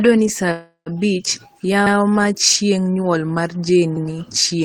adwaro ni saa abich yaw mar chieng nyuol mar jenn chieng